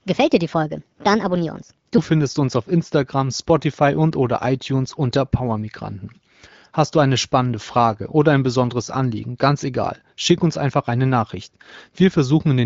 Gefällt dir die Folge? Dann abonnier uns. Du findest uns auf Instagram, Spotify und oder iTunes unter Powermigranten. Hast du eine spannende Frage oder ein besonderes Anliegen, ganz egal, schick uns einfach eine Nachricht. Wir versuchen in den